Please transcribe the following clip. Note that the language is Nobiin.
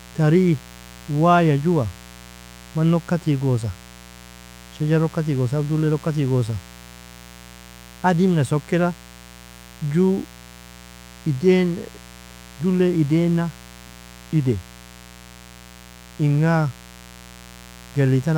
Tari, waaya juwa mana ukka tigosa, shejara ukka tigosa aw julleil ukka tigosa, adim ga sokeda ju idain jullei idainna idai, inga jelly tan